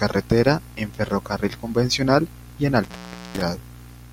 carretera, en ferrocarril convencional y en alta velocidad.